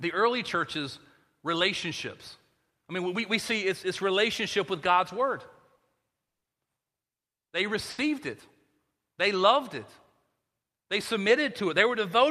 the early churches relationships. I mean, we, we see it's, it's relationship with God's word. They received it, they loved it, they submitted to it, they were devoted